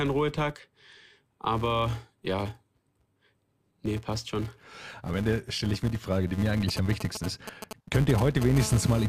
kein Ruhetag. Aber ja, nee, passt schon. Am Ende stelle ich mir die Frage, die mir eigentlich am wichtigsten ist. Könnt ihr heute wenigstens mal